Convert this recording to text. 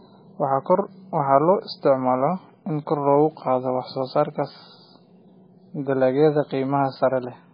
Waxa loo isticmaalaa in kor loogu qaado wax soo saarka dalagga qiimaha sare leh.